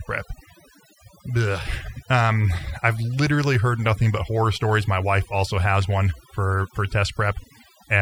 prep? Um, I've literally heard nothing but horror stories. My wife also has one for for test prep